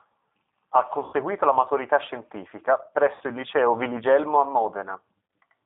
Ha conseguito la maturità scientifica presso il Liceo Wiligelmo a Modena.